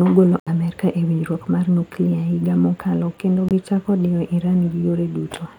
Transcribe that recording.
nogolo Amerka ewinjruok mar nuklia higa mokalo kendo gichako diyo Iran gi yore duto.